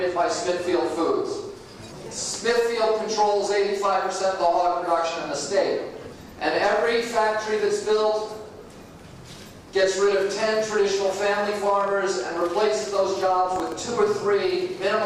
by Smithfield Foods. Smithfield controls 85% of the hog production in the state. And every factory that's built gets rid of 10 traditional family farmers and replaces those jobs with two or three minimum